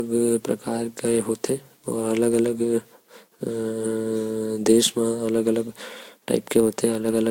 बहुते प्रकार के होथे। जेके लोग मन अलगे अलग समय म पहन्थे। लोग